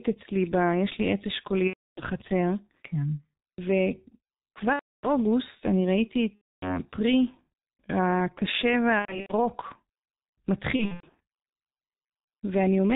אצלי, ב... יש לי עץ אשכוליות בחצר. כן. וכבר באוגוסט אני ראיתי את הפרי הקשה והירוק מתחיל. ואני